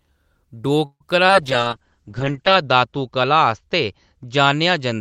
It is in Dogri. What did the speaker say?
"डोकरा जां घंटा-धातु कला" आस्तै जानेआ